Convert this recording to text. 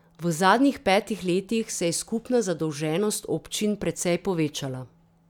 V zadnjih petih letih se je skupna zadolženost občin precej povečala.